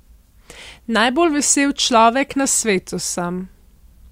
Najbolj vesel človek na svetu sem.